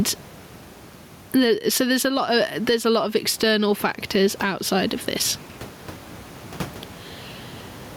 the, so there's a lot of there's a lot of external factors outside of this.